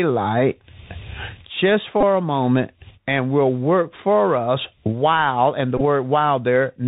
light just for a moment and will work for us while, and the word while there